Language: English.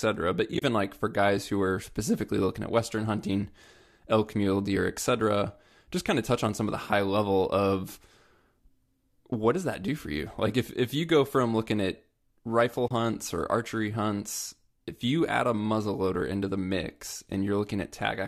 etc. But even like for guys who are specifically looking at Western hunting, elk, mule deer, etc., just kind of touch on some of the high level of what does that do for you? Like if if you go from looking at rifle hunts or archery hunts, if you add a muzzleloader into the mix and you're looking at tag